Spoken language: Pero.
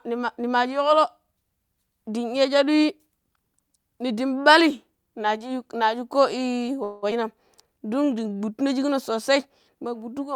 nima nima shicko loh din iya shadɗ nin di ɓalli na shii na cu ko ii wucina don ɗan gutuno shicno sosai, ma ɓudtuko